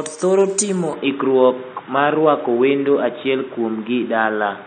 thoro timo ikruok mar ruako wendo achiel kuomgi dala.